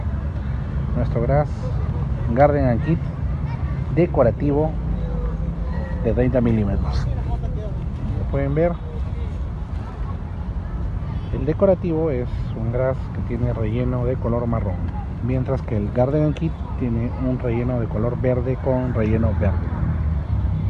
nuestro grass garden kit decorativo de 30 milímetros lo pueden ver el decorativo es un grass que tiene relleno de color marrón mientras que el garden kit tiene un relleno de color verde con relleno verde